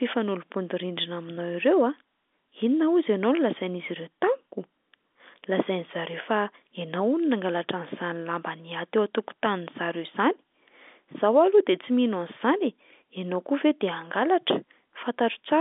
mpifanolo-bodirindrina aminao ireo! Inona hozy ianao no nolazain’izy ireo tamiko? Lazain'zareo fa ianao hono nangalatra an'izany lamba niaha teo an-tokontanin'zareo izany, izaho aloha de tsy mino an'izany e, ianao koa ve de hangalatra? Fantatro tsara